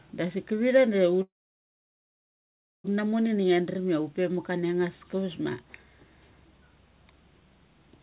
Da sik kivi tha da ut na mone da ngia dremkup me maka neung us kaches ma